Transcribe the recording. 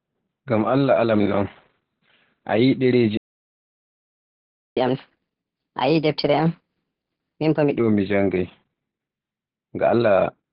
Gam Alla Alam non, a yi'i ɗereji am, a yi'i deftere am, min fa miɗo mi janngay ga Alla